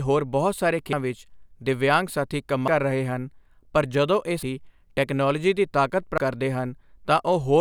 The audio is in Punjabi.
ਹੋਰ ਬਹੁਤ ਸਾਰੇ ਖੇਤਰਾਂ ਵਿੱਚ ਦਿੱਵਯਾਂਗ ਸਾਥੀ ਕਮਾਲ ਕਰ ਰਹੇ ਹਨ ਪਰ ਜਦੋਂ ਇਹ ਸਾਥੀ ਟੈਕਨੋਲੋਜੀ ਦੀ ਤਾਕਤ ਪ੍ਰਾਪਤ ਕਰਦੇ ਹਨ ਤਾਂ ਉਹ ਹੋਰ